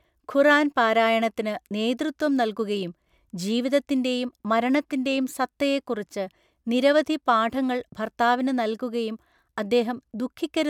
ഖുർആൻ പാരായണത്തിന് നേതൃത്വം നൽകുകയും ജീവിതത്തിൻ്റെയും മരണത്തിൻ്റെ യും സത്തയെക്കുറിച്ച് നിരവധി പാഠങ്ങൾ ഭർത്താവിന് നൽകുകയും അദ്ദേഹം ദുഃഖിക്കരുതെന്ന്